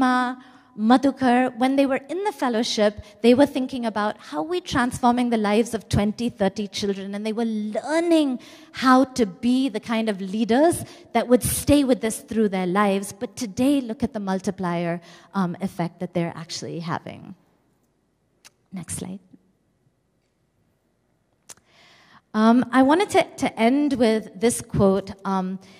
Madhukar, when they were in the fellowship, they were thinking about how we're transforming the lives of 20, 30 children, and they were learning how to be the kind of leaders that would stay with us through their lives. But today, look at the multiplier um, effect that they're actually having. Next slide. Um, I wanted to, to end with this quote. Um,